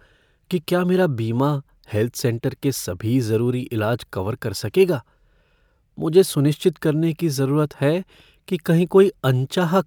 कि क्या मेरा बीमा हेल्थ सेंटर के सभी जरूरी इलाज कवर कर सकेगा। मुझे सुनिश्चित करने की जरूरत है कि कहीं कोई अनचाहा